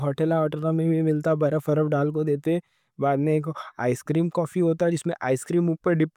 ہوٹلوں میں بھی ملتا، برف برف ڈال کو دیتے پھر بعد آئس کریم کافی ہوتا، جس میں آئس کریم اوپر ڈِپ